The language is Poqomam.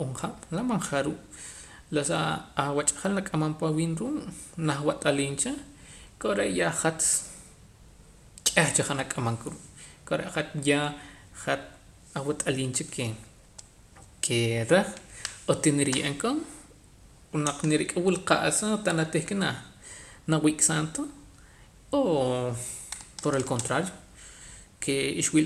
jo'oob' haab' laa' man jaruu' la sa awach'ajal nak'amam pa awiib' ruu' nah wat'aliim cha kore' ya hat k'eh cha haab' nak'amam ka ruu' kore' hat ya hat at'aliim cha ke kee reh ootiriye'eem koon o naq rik'a wila qa'sa tana tihka naa nawik'saam ta oo por el contrario ke xwii